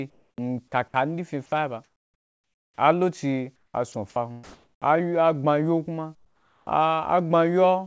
m’ka’kam nádi fa a n ba. A lokoci ye, a sun fa hun. A yo a gban yo kuma a gban yo’a